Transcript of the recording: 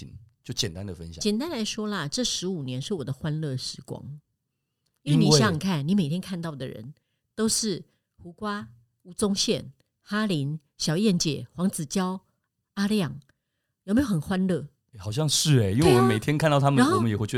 情，就简单的分享。简单来说啦，这十五年是我的欢乐时光，因为你想想看，你每天看到的人都是胡瓜、吴宗宪、哈林、小燕姐、黄子佼、阿亮，有没有很欢乐？好像是哎，因为我们每天看到他们，我们也会觉